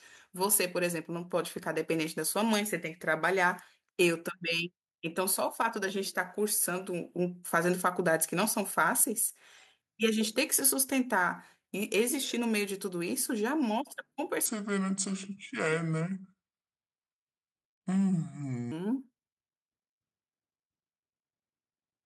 Você, por exemplo, não pode ficar dependente da sua mãe, você tem que trabalhar, eu também. Então, só o fato da gente estar cursando, um- um, fazendo faculdades que não são fáceis, e a gente ter que se sustentar e existir no meio de tudo isso, já mostra quão perseverante a gente é, né? Uhum,